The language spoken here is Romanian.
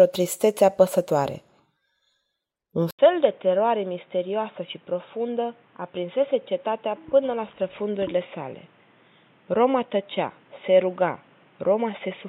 tristețe apăsătoare. Un fel de teroare misterioasă și profundă aprinsese cetatea până la străfundurile sale. Roma tăcea, se ruga, Roma se